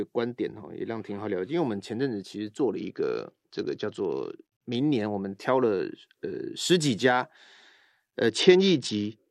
观点哈，也让廷浩了解。因为我们前阵子其实做了一个这个叫做明年，我们挑了呃十几家呃千亿级